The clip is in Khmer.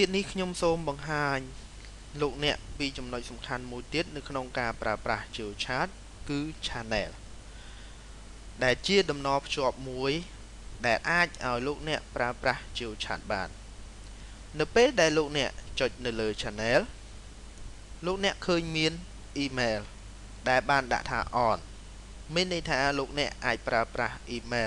ៀតនេះខ្ញុំសូមបង្ហាញលោកអ្នកពីចំណុចសំខាន់មួយទៀត នៅក្នុងការប្រើប្រាស់ GeoChat គឺ channel ដែលជាដំណរភ្ជាប់មួយ ដែលអាចឲ្យលោកអ្នកប្រើប្រាស់ GeoChat បាន នៅពេលដែលលោកអ្នកចុចនៅលើ channel លោកអ្នកឃើញមាន email ដែលបានដាក់ថា on មានន័យថាលោកអ្នកអាចប្រើប្រាស់ email